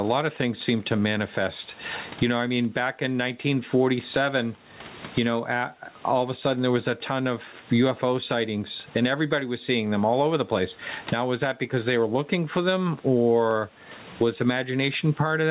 lot of things seem to manifest. You know, I mean, back in 1947, you know, at, all of a sudden there was a ton of UFO sightings, and everybody was seeing them all over the place. Now, was that because they were looking for them, or was imagination part of